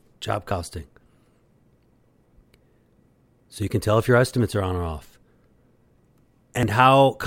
Job costing. So you can tell if your estimates are on or off, and how